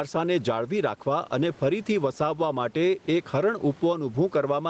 વારસાને જાળવી રાખવા અને ફરીથી વસાવવા માટે એક હરણ ઉપવન ઊભું કરવામાં